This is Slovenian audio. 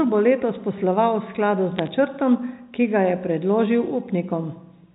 bo letos posloval v skladu z načrtom, ki ga je predložil upnikom.